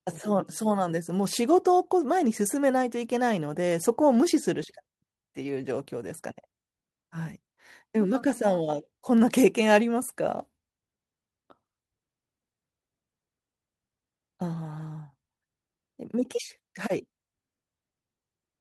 あそう、そうなんです。もう仕事をこう前に進めないといけないので、そこを無視するしかないっていう状況ですかね。はい。でも、マカさんはこんな経験ありますかああー。メキシ、はい。